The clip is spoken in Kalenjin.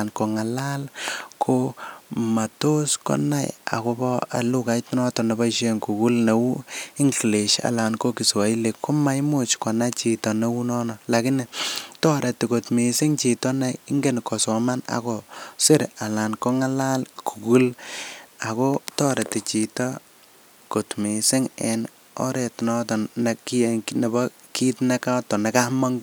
kong'alal ko motos konai agobo lukait noton neboisien kukul neu english ala ko kiswahili komaimuch konai chito neu nono. Lakini toreti kot missing' chito neingen kosoman ak kosir alan kong'alal kukul ago toreti chito kotmissing' en oret noton nebo kioton kamongen